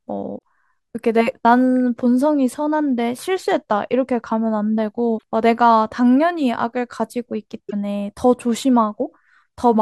어, 이렇게 내, 나는 본성이 선한데 실수했다. 이렇게 가면 안 되고, 어, 내가 당연히 악을 가지고 있기 때문에 더 조심하고, 더